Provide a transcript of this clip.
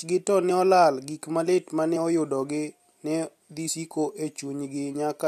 to ni e olal gik malit ma ni e oyudogi ni e dhi siko e chuniye niyaka